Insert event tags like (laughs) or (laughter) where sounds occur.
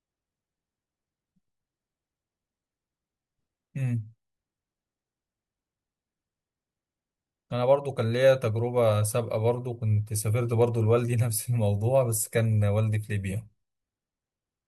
امم انا برضو كان ليا تجربه سابقه برضو كنت سافرت برضو لوالدي (laughs) نفس الموضوع بس كان والدي في ليبيا